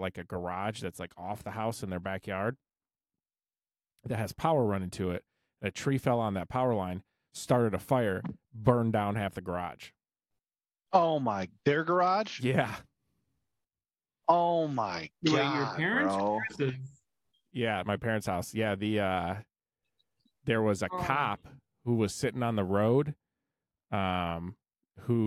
like a garage that's like off the house in their backyard that has power running to it and a tree fell on that power line started a fire burned down half the garage oh my their garage yeah Oh my god! Wait, your parents? Bro. Yeah, my parents' house. Yeah, the uh, there was a oh. cop who was sitting on the road, um,